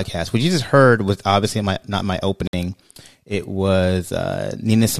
podcast. What you just heard was obviously my not my opening. It was uh, Nina